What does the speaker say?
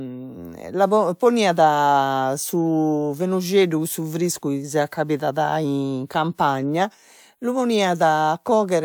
la po- poniat su fenujeddu cussu friscu chi s'acccabidat in campagna lu poniat a